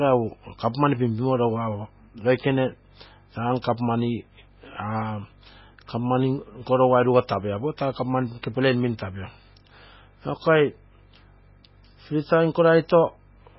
egu government pin pimorogu apo loikene taa nko government rougai ruqotapio government nke plan rougai mintapio. Ok free time nkolaito